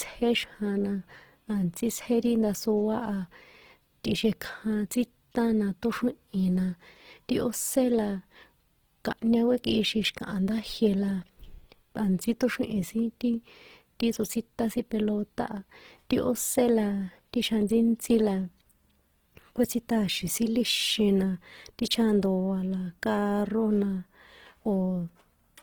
itsjé xjan na a̱ntsí tsjé ri ndasoá a tꞌixekjan tsíṭán na ṭóxríhi̱n na ti ósé la kanhña guekꞌixin xi̱kaha a̱ndá ijie la a̱ntsí ṭóxríhin sin ti, ti tsotsíṭán sin pelota a, ti ósé la ti xjantsíntsí la, kuétsíṭăxi̱n sin líxin na ti cháandoa la carro na, o̱oo,